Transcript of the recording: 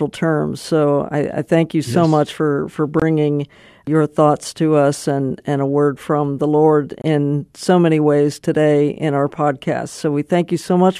terms. So I, I thank you yes. so much for, for bringing your thoughts to us and, and a word from the Lord in so many ways today in our podcast. So we thank you so much,